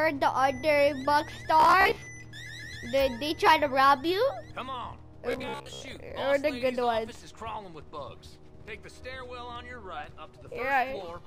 heard the other bug stars. They they try to rob you. Come on, Bring out the chute. Uh, or the good ones. is crawling with bugs. Take the stairwell on your right up to the first right. floor